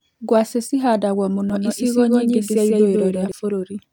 Ngwacĩ ci handagwo mũno icigo nyingĩ cia ithũĩro rĩa bũrũri.